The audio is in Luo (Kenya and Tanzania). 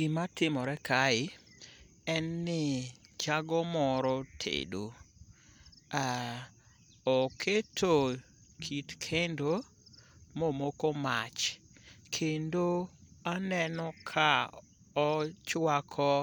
Gimatimore kae en ni jago moro tedo. Oketo kit kendo momoko mach, kendo aneno ka ochwako